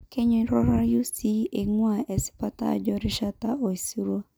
'kenyoraroyu sii engua esipata ajo rishat osirua.